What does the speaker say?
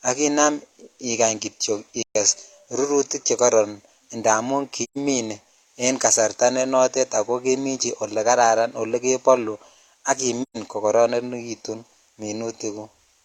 ak inam ikany kityok iges rurutik chekoron tamun kimin en kasarta nenoton ako kemichi olekararan elekebol ak imin kokororenekitun mimutik guk.